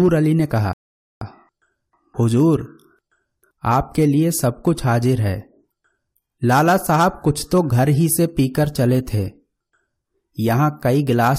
अली ने कहा हुजूर आपके लिए सब कुछ हाजिर है लाला साहब कुछ तो घर ही से पीकर चले थे यहां कई गिलास